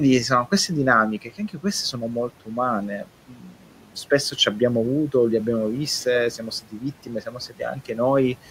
sono queste dinamiche che anche queste sono molto umane. Mm, spesso ci abbiamo avuto, li abbiamo viste, siamo stati vittime, siamo stati anche noi